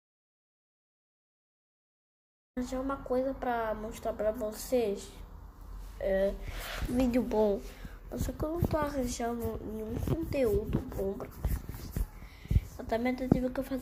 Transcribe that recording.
arranjar uma coisa pra mostrar pra vocês. É, vídeo bom. Só que eu não tô arranjando nenhum conteúdo bom pra eu também tive que fazer